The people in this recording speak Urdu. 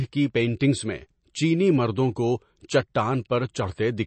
کی پینٹنگز میں چینی مردوں کو چٹان پر چڑھتے